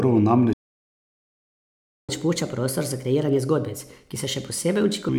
namreč pušča prostor za kreiranje zgodbic, ki se še posebej učinkovito